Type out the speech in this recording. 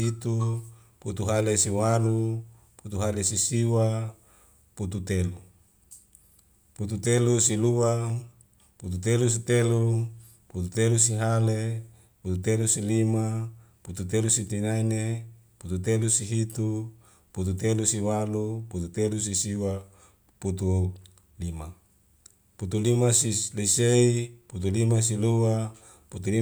hitu, putuhale si walu, putuhale si siwa, putu telu, putu telu silua, putu telu si telu, putu telu sihale, putu telu si lima, putu telu si tinaene, putu telu si hitu, putu telu si walu, putu telu si siwa, putu lima. putu lima sis lesei, putu lima si lua, putu